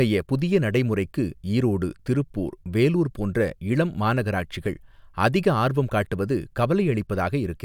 புதிய நடைமுறைக்கு ஈரோடு திருப்பூர் வேலூர் போன்ற இளம் மாநகராட்சிகள் அதிக ஆர்வம் காட்டுவது கவலை அளிப்பதாக